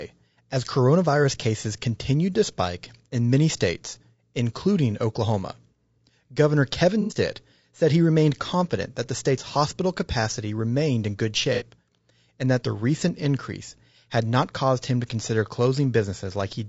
as coronavirus cases continued to spike in many states, including Oklahoma, Governor Kevin Stitt said he remained confident that the state's hospital capacity remained in good shape and that the recent increase had not caused him to consider closing businesses like he